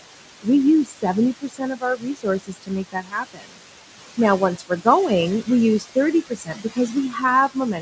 we use 70% of our resources to make that happen. Now, once we're going, we use 30% because we have momentum